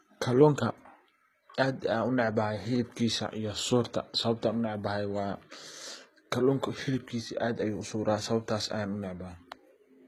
Kallunka aad aan u necbaahy xilibkisa iyo surta, sababta aan u necbahay waa kallunka xilibkisa aad buu u suura sababtas ayan u necbahay.